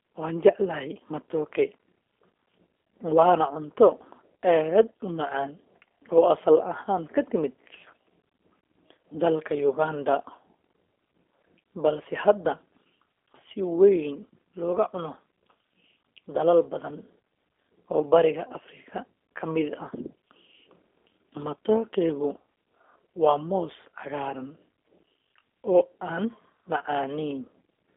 waan jeclahay matookega, waana cunto aad u macaan oo asal ahaan ka timid dalka Uganda, balse hadda si weyn looga cuno dalal badan oo Bariga Afrika ah. Matookegu waa moos cagaaran oo aan macaaneyn,